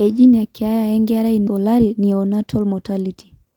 eji ina keeya enkerai olari neonatal mortality